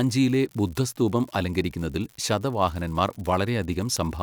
സാഞ്ചിയിലെ ബുദ്ധ സ്തൂപം അലങ്കരിക്കുന്നതിൽ ശതവാഹനന്മാർ വളരെയധികം സംഭാവന